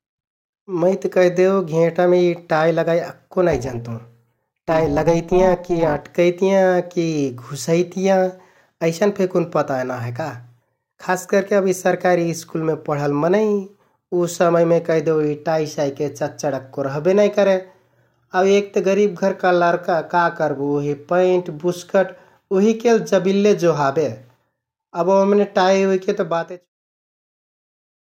मैत कैहदेउ यि घेंटामे टाइ लगाइ अक्को नाइ जन्तुँ । टाइ लगैतियाँ, कि अँटकैतियाँ, कि घुसैतियाँ अइसन फेकुन पता नाइ हे का । खास करके अब यि सरकारी स्कुलमे पढल मनैं उ समयमे कैहदेउ यि टाइसाइके चच्चड अक्को रहबे नाइ करे आउ एक ते गरिब घरका लरका का करबो उहि पैंट, बुस्कट उहिकेल जब्लिल्ले जोहाबे । अब ओम्‍ने टाइउइके बाते छोडो, जुतासुताके बाते